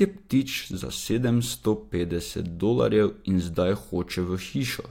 je ptič za sedemsto petdeset dolarjev in zdaj hoče v hišo.